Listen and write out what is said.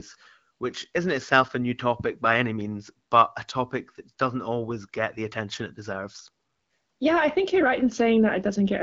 which isn't itself a new topic by any means, but a topic that doesn't always get the attention it deserves. Yeah, I think you're right in saying that it doesn't get